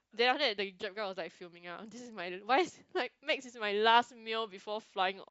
then after that the jap girl was like fuming ah this is my why is like Macs is my last meal before flying